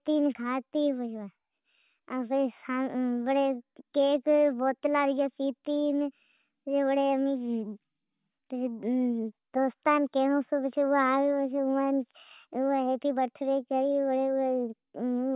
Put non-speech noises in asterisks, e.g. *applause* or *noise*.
کھائون ،بوتلا ڈجیا پیتے پچے ھوا *hesitation* دوستان بھی کئون چھو اوی بھی آوی اوی ھیپی برتھ ڈی کتی کیک کھائی